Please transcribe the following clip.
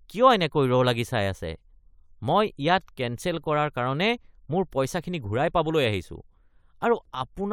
কিয় এনেকৈ ৰ লাগি চাই আছে? মই ইয়াত কেঞ্চেল কৰাৰ কাৰণে মোৰ পইচাখিনি ঘূৰাই পাবলৈ আহিছো আৰু আপোনাৰ